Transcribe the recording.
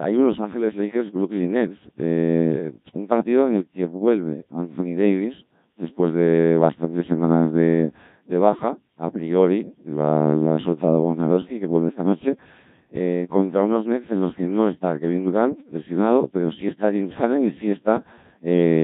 hay un Los Ángeles Lakers Brooklyn Nets. Eh, un partido en el que vuelve Anthony Davis después de bastantes semanas de, baja, a priori, lo ha, soltado Bognarowski, que vuelve esta noche. contra unos Nets en los que no está Kevin Durant lesionado, pero sí está James Harden y sí está,